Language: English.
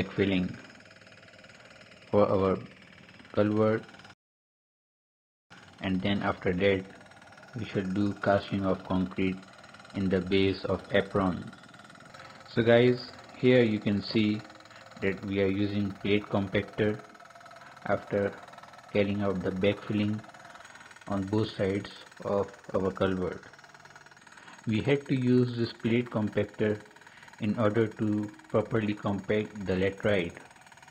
backfilling for our culvert and then after that we should do casting of concrete in the base of apron so guys here you can see that we are using plate compactor after carrying out the backfilling on both sides of our culvert. We had to use the plate compactor in order to properly compact the laterite.